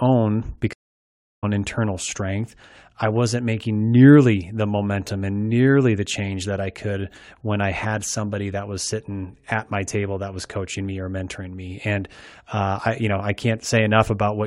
own because own internal strength, I wasn't making nearly the momentum and nearly the change that I could when I had somebody that was sitting at my table that was coaching me or mentoring me. And uh, I, you know, I can't say enough about what